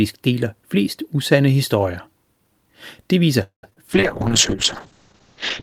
deler flest usande historier. Det viser flere undersøgelser.